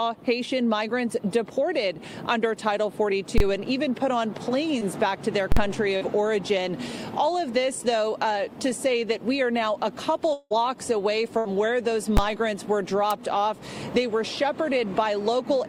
Haitian migrants deported under Title 42 and even put on planes back to their country of origin. All of this, though, uh, to say that we are now a couple blocks away from where those migrants were dropped off. They were shepherded by local